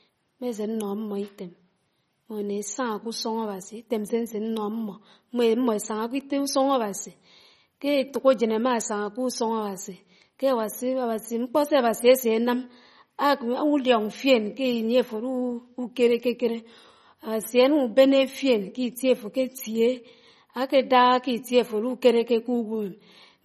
mnésé ñnó ámmó ítém mmó ná ésánñá k’ùsúñ áwásí, ítém sé ñsé ñnó ammó, mmó ámmó ésáñá úsúñ ‘Awási, ke étókósén ámásáñá k’úsún̄ Awásu ke ‘Awási mkpió sé ‘Awási ásénám ákúmú úlióñ fién k’ini áfórúúú úkéréké kéré, ‘Awási áñúbéné fién kitié áfó kétiéhé àkédáhá k’itié áfórúkéréké k’úwémém.